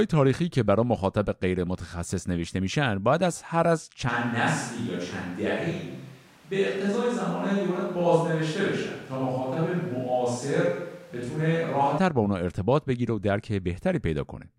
های تاریخی که برای مخاطب غیر متخصص نوشته میشن باید از هر از چند نسلی یا چند دهه‌ای به اقتضای زمانه دوباره بازنوشته بشن تا مخاطب معاصر بتونه راحتتر با اونا ارتباط بگیره و درک بهتری پیدا کنه